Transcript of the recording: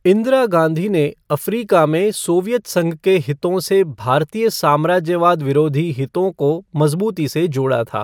इंदिरा गांधी ने अफ़्रीका में सोवियत संघ के हितों से भारतीय साम्राज्यवाद विरोधी हितों को मज़बूती से जोड़ा था।